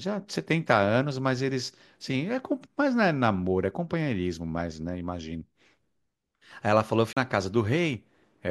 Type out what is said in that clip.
já 70 anos, mas eles, sim, é, com- mas não é namoro, é companheirismo, mas, né, imagino. Aí ela falou: Eu fico na casa do rei. É